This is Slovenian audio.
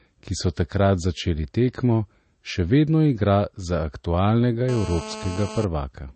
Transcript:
ki so takrat začeli tekmo, še vedno igra za aktualnega evropskega prvaka.